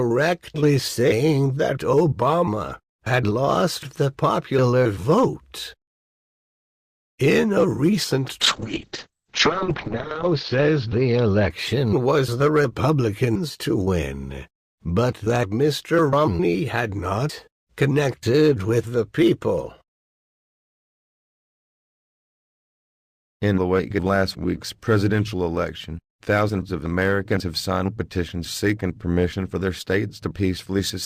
incorrectly saying that Obama had lost the popular vote. In a recent tweet, Trump now says the election was the Republicans to win, but that Mr. Romney had not connected with the people. In the wake of last week's presidential election, thousands of Americans have signed petitions seeking permission for their states to peacefully